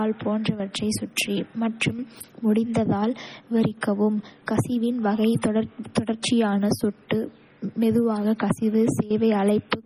போன்றவற்றைச் சுற்றி மற்றும் முடிந்தால், விவரிக்கவும். கசிவின் வகை தொடர்ச்சியான சொட்டு, மெதுவாக கசிவு. சேவை அழைப்பைக்